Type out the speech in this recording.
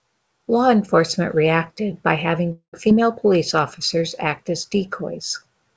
Law enforcement reacted by having female police officers act as decoys.